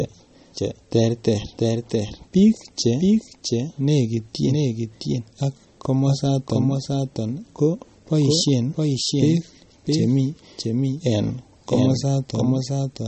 cheterter biik chenekityin ak komosaton koboisien beek chemii en komosaton